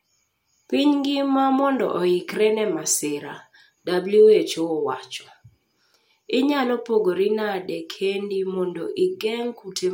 Piny ngima mondo oikre ne masira, WHO owacho. Inyalo pogori nade kendi mondo igeng' kute